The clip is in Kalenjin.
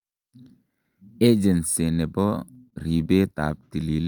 agency nebo ribet ab tililindo